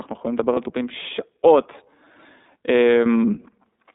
ואנחנו יכולים לדבר על תופים שעות. אמ,